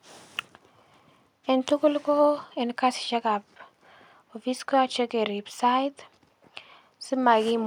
En tugul ko en kasishek ab office ko yoche kerib sait simakimuch